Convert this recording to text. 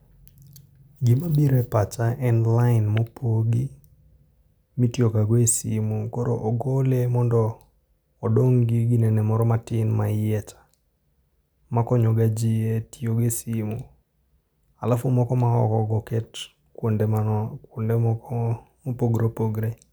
Gimabiro e pacha en lain mopogi, mitiyo gago e simu. Koro ogole mondo odong' gi ginene moro matin ma iye cha ma konyo ga jii e tiyogo e simu. alafu moko ma oko go oket kwonde kwonde moko mopogre opogre